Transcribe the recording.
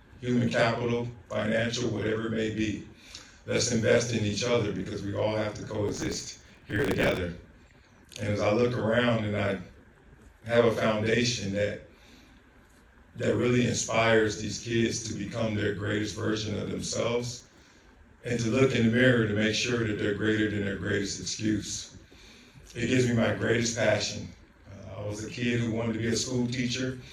Human capital, financial, whatever it may be. Let's invest in each other because we all have to coexist here together. And as I look around and I have a foundation that that really inspires these kids to become their greatest version of themselves and to look in the mirror to make sure that they're greater than their greatest excuse. It gives me my greatest passion. Uh, I was a kid who wanted to be a school teacher,